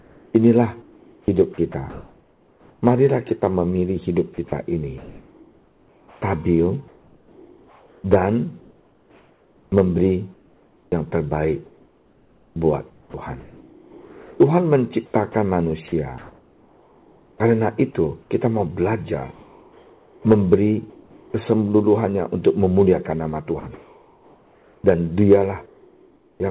Inilah hidup kita. Marilah kita memilih hidup kita ini stabil dan memberi yang terbaik buat Tuhan. Tuhan menciptakan manusia. Karena itu, kita mau belajar memberi keseluruhannya untuk memuliakan nama Tuhan. Dan dialah yang